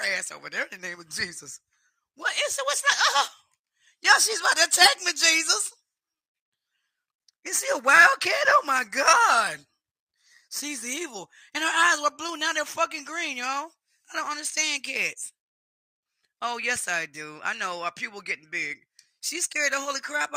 ass over there in the name of Jesus. What is it? What's that? Oh, yeah, she's about to attack me, Jesus. Is he a wildcat? Oh my god. She's evil. And her eyes were blue. Now they're fucking green, y'all. I don't understand kids. Oh, yes, I do. I know. Our pupil getting big. She scared the holy crap